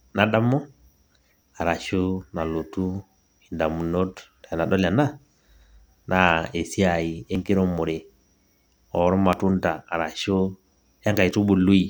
nadamu, arashu nalotu indamunot tenadol ena, naa esiai enkiremore ormatunda arashu enkaitubului